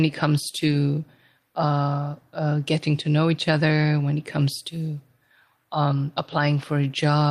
it comes to uh, uh, getting to know each other, when it comes to um, applying for a job,